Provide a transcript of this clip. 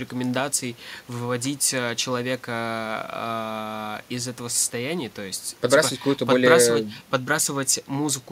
рекомендаций выводить э, человека э, из этого состояния, то есть... Типа, подбрасывать типа, какую-то подбрасывать, более... Подбрасывать музыку,